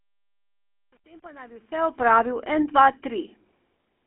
Potem pa naj bi vse opravil en dva tri.